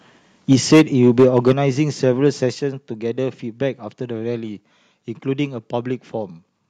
it said it will be organising several sessions to gather feedback after the Rally including a public forum